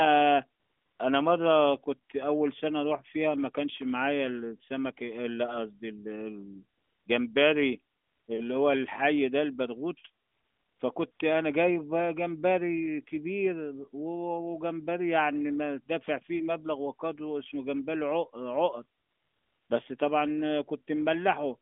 انا مره كنت اول سنه اروح فيها ما كانش معايا السمك لا قصدي ال- الجمبري اللي هو الحي ده البرغوث فكنت انا جايب بقى جمبري كبير و- وجمبري يعني ما دافع فيه مبلغ وقدره اسمه جمبري عق- عقد بس طبعا كنت مملحه